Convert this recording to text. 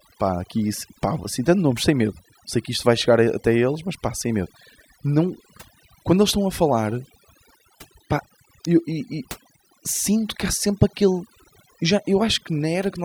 pá, aqui, pá, assim, dando nomes sem medo. Sei que isto vai chegar até eles, mas pá, sem medo. Não, quando eles estão a falar, pá, eu, eu, eu, sinto que há sempre aquele. já, eu acho que na era que